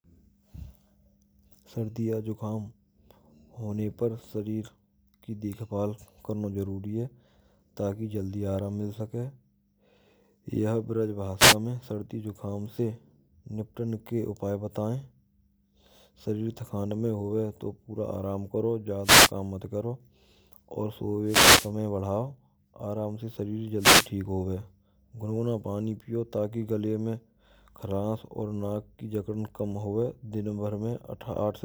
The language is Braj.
Sardee aaj mushkil hone par shareer kee dekhabhaal karana jarooree hai Taakee jaldee aaraam mil sake yah braj bhaasha mein sardee jukam se nipun ke upaay bataen. Shareer thakne mein ho gae to poora aaraam karo jyaada kaam mat karo aur sone ko samay badhao aaraam se. Subhee jaldee uth paanee piyo taaki gale mein kharaash aur naak kee jagan kam ho. Din bhar mein aath se